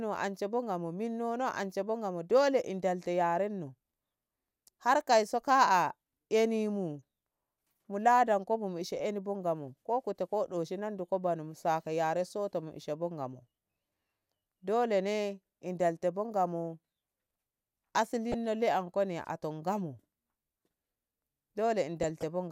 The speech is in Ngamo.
anshe bo Ngamo min nono anshe bo Ngamo dole in dalta yarenno har kai so ka'a eni mu ladanko bo mushe eni bo Ngamo ko kute ko ɗoshi nan nduko bano mu saka yare sota ishe bo Ngamo dole ne in dalta bo Ngamo asalinno le'anko ne a tom Ngamo dole in dalta bo